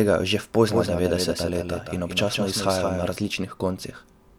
segajo že v pozna devetdeseta leta in občasno izhajajo na različnih koncih.